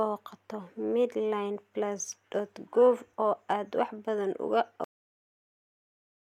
booqato MedlinePlus.gov oo aad wax badan uga leukodystprohy